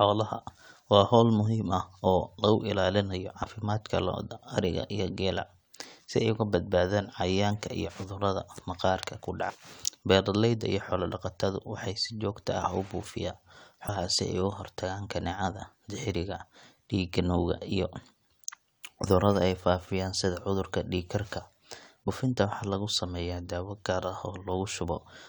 xoolaha waa hawl muhiim ah oo lagu ilaalinayo caafimaadka lo’da, ariga iyo geela si ay uga badbaadaan cayayaanka iyo cudurrada maqaarka ku dhaca. Beeraleyda iyo xoolo-dhaqatadu waxay si joogto ah u buufiyaa xoolaha si ay uga hortagaan kaneecada, dixiriga dhiigga nuuga iyo cudurrada ay faafiyaan sida cudurka dhiig karka. Buufinta waxa lagu sameeyaa daawo gaar ah oo lagu shubo